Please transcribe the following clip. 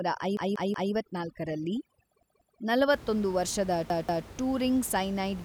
ಐವತ್ತ್ನಾಲ್ಕರಲ್ಲಿ, ನಲವತ್ತೊಂದು ವರ್ಷದ Turing cyanide